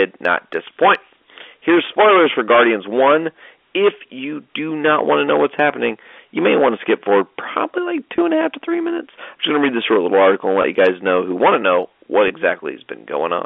not disappoint. Here's spoilers for Guardians 1 if you do not want to know what's happening, you may want to skip forward probably like two and a half to three minutes. I'm just going to read this short little article and let you guys know who want to know what exactly has been going on.